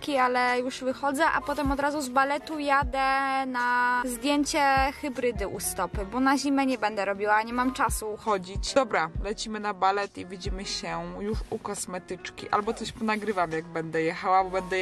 ale już wychodzę, a potem od razu z baletu jadę na zdjęcie hybrydy u stopy, bo na zimę nie będę robiła, nie mam czasu chodzić. Dobra, lecimy na balet i widzimy się już u kosmetyczki, albo coś ponagrywam jak będę jechała, bo będę